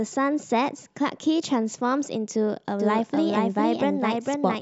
sun sets Clarke Quay transforms into a lively and vibrant night spot